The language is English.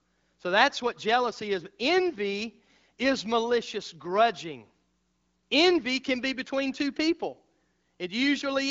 So that's what jealousy is. Envy is malicious grudging. Envy can be between two people. It usually